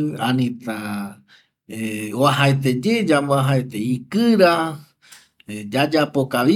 ani ko uajaeteye ikira yayapo kavita